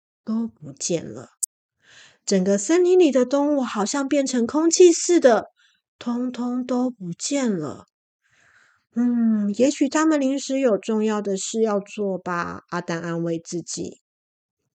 都不见了，整个森林里的动物好像变成空气似的，通通都不见了。嗯，也许他们临时有重要的事要做吧。阿丹安慰自己。